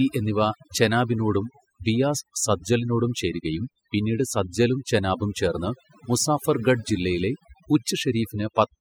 എന്നിവ ചെനാബിനോടും ബിയാസ് സത്ലജിനോടും ചേരുകയും പിന്നീട് സത്ലജും ചെനാബും ചേർന്ന് മുസാഫർഗഡ് ജില്ലയിലെ ഉച്ച് ഷെരീഫിന് പത്ത്